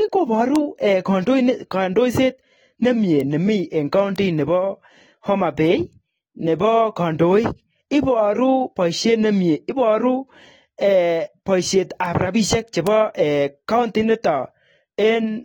iih koboru eeh kandoiset nemie nemi eng [county] nebo Homabay nebo koondoik iboru boisiet nemie iboru eeh boisietab rabisiek chebo kaundi initon eng